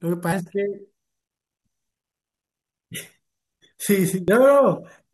Lo que pasa es que, sí, sí, no, no. no.